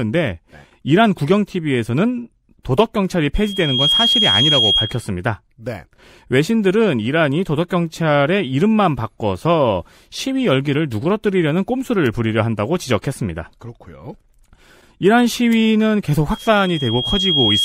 싶었는데 네. 이란 국영 TV에서는 도덕경찰이 폐지되는 건 사실이 아니라고 밝혔습니다. 네. 외신들은 이란이 도덕경찰의 이름만 바꿔서 시위 열기를 누그러뜨리려는 꼼수를 부리려 한다고 지적했습니다. 그렇고요. 이란 시위는 계속 확산이 되고 커지고